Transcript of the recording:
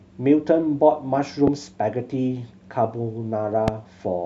Milton bought Mushroom Spaghetti Carbonara for